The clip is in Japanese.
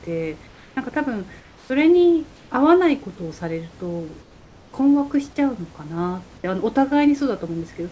てなんか多分それに合わないことをされると困惑しちゃうのかなってあのお互いにそうだと思うんですけど